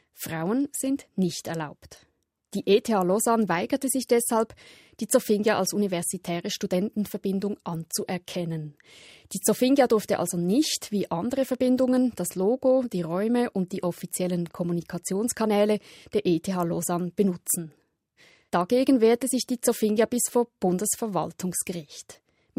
Frauen sind nicht erlaubt. Die ETH Lausanne weigerte sich deshalb, die Zofingia als universitäre Studentenverbindung anzuerkennen. Die Zofingia durfte also nicht, wie andere Verbindungen, das Logo, die Räume und die offiziellen Kommunikationskanäle der ETH Lausanne benutzen. Dagegen wehrte sich die Zofingia bis vor Bundesverwaltungsgericht.